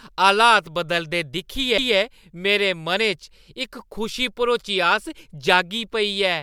हालात बदलदे दिक्खियै मेरे मनै च इक खुशी भरोची आस जागी पेई ऐ।